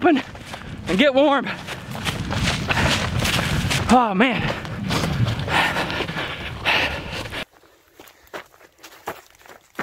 open and get warm. Oh man.